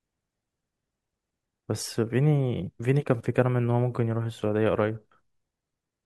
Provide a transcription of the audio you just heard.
بس فيني فيني كان في كلام ان هو ممكن يروح السعودية قريب